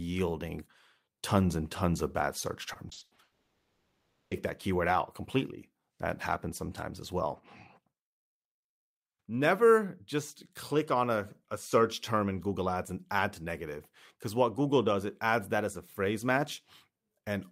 yielding tons and tons of bad search terms. take that keyword out completely. That happens sometimes as well. Never just click on a, a search term in Google Ads and add to negative. Because what Google does, it adds that as a phrase match, and